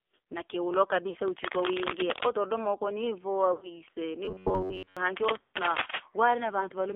Nakiulo kabisa uchiko wingire, utodoma oko nimvua wise! Nimvua wise hanki wosona, wari na vantu valume